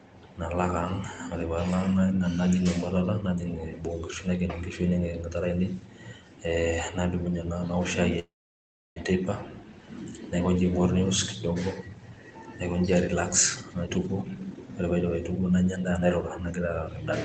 nalo ake ang ore palo ang najing emwa najing boo oonkishu naiken nkishu naiken intare ainei nadumunye naa naok shai eteipa ,naikonji aingor news kidogo, naikonji airelax ,naitukuo ore paaidip aitukuo nanya endaa nairura ,nagira